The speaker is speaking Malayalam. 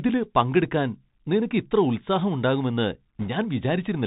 ഇതില് പങ്കെടുക്കാൻ നിനക്ക് ഇത്ര ഉൽസാഹം ഉണ്ടാകുമെന്ന് ഞാൻ വിചാരിച്ചിരുന്നില്ല.